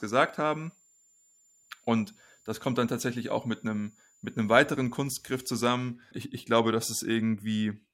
gesagt haben. Und das kommt dann tatsächlich auch mit einem, mit einem weiteren Kunstgriff zusammen. Ich, ich glaube, das ist irgendwie,